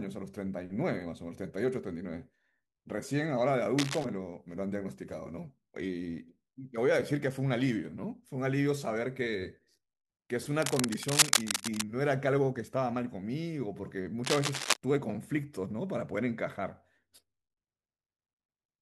años, a los 39 más o menos, treinta treinta y ocho, treinta y nueve. Recién ahora de adulto me lo, me lo han diagnosticado, ¿no? Y te voy a decir que fue un alivio, ¿no? Fue un alivio saber que, que es una condición y, y no era que algo que estaba mal conmigo, porque muchas veces tuve conflictos, ¿no? Para poder encajar.